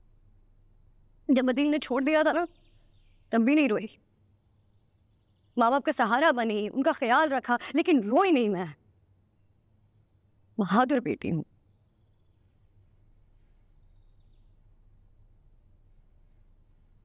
जब मदीन ने छोड़ दिया था ना तब भी नहीं रोई माँ बाप का सहारा बनी उनका ख्याल रखा लेकिन रोई नहीं मैं बहादुर बेटी हूं